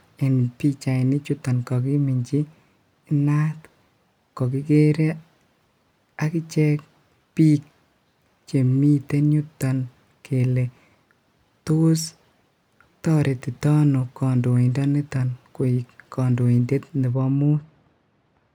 en pichaini chuton kokiminchi inaat, kokikeree biik chemiten yuton kelee toos toretitono kondoindoniton koik kondoindet nebo muut